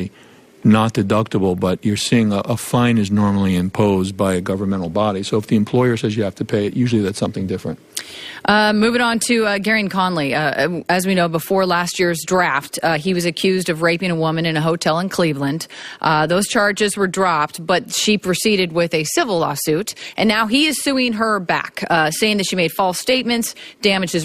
not deductible, but you're seeing a, a fine is normally imposed by a governmental body. So if the employer says you have to pay it, usually that's something different. Uh, moving on to uh, Gareon Conley. Uh, uh, as we know, before last year's draft, uh, he was accused of raping a woman in a hotel in Cleveland. Uh, those charges were dropped, but she proceeded with a civil lawsuit, and now he is suing her back, uh, saying that she made false statements, damaged his